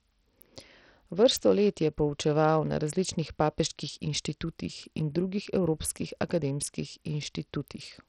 Vrsto let je poučeval na različnih papeških inštitutih in drugih evropskih akademskih inštitutih.